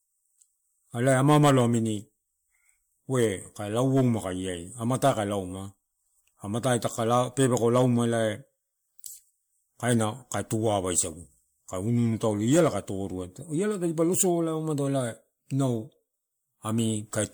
elae ammamalo amiini we kae lauouma aka iyai amatai kae lauma, amatai taka ka pepeko lauma elai, kaina kae tuu awa awa isagu. Ka unuunu taolo, iala ka toruai. Iala tadipa losoo elai umado lau nau amini inau kae